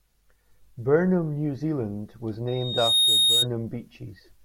Burnham, New Zealand was named after Burnham Beeches.